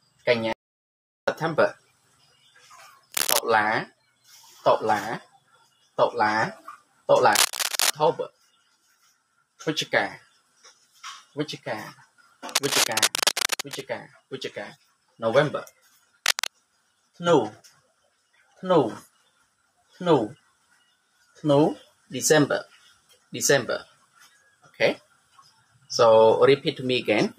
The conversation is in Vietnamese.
cả nhà September tậu lá tậu lá tậu lá tậu lá October Wichita Wichita Wichita Wichita Wichita November No snow snow snow December December okay so repeat to me again